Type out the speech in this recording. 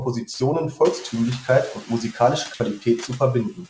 Kompositionen Volkstümlichkeit und musikalische Qualität zu verbinden.